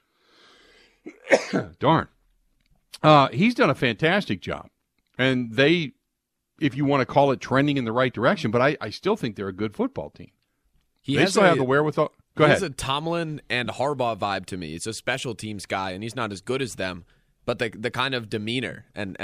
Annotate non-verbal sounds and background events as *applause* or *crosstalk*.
*coughs* Darn, uh, he's done a fantastic job, and they, if you want to call it trending in the right direction, but I, I still think they're a good football team. He they still a, have the wherewithal. Go ahead. a Tomlin and Harbaugh vibe to me. He's a special teams guy, and he's not as good as them, but the the kind of demeanor and, and